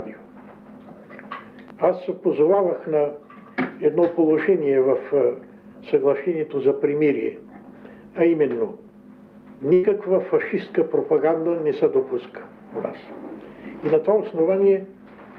радио. Аз се позовавах на едно положение в е, съглашението за примирие, а именно никаква фашистка пропаганда не се допуска у нас. И на това основание